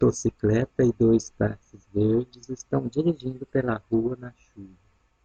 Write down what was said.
motocicleta e dois táxis verdes estão dirigindo pela rua na chuva.